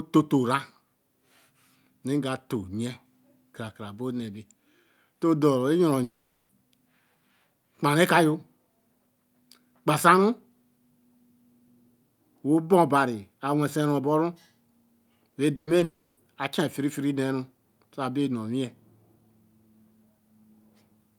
oto to ra re ga to yen kara kara bo ne be to dor re yoru kpa ru eka yo kpasaru wo ba obari awen se ru boru reda mme a chen fire fine neru, ru sa abby ene owi ye